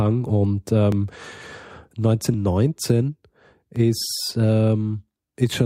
und ähm, 1919 ist, ähm, ist schon